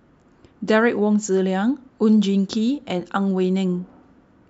Derek Wong Zi Liang Oon Jin Gee and Ang Wei Neng